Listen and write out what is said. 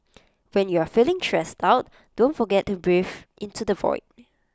when you are feeling stressed out don't forget to breathe into the void